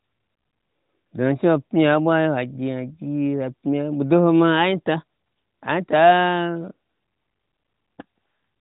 don she ho pmyi ya n ɓmai hagye nyagyi ha pmyi ya dongima cinta